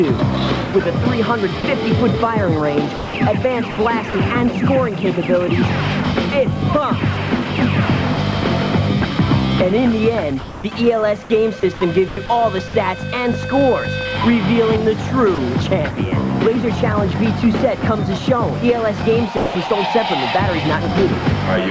V2. With a 350-foot firing range, advanced blasting and scoring capabilities, it bumps. And in the end, the ELS game system gives you all the stats and scores, revealing the true champion. Laser Challenge V2 set comes as shown. ELS game system sold separately, batteries not included. Are you